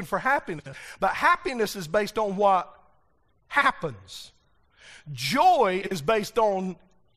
for happiness, but happiness is based on what happens. Joy is based on